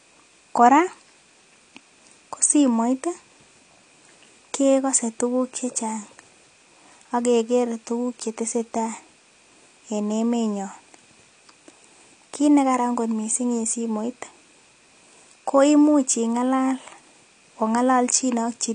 kora ko simoit kekoses tuguk chechang ,akekere tuguk chetesetai en emenyon kit nekaran kot missing en simoit koimuch ing'alal ong'ololchine ak chito